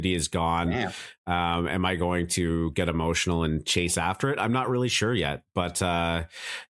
is gone. Um, am I going to get emotional and chase after it? I'm not really sure yet. But uh,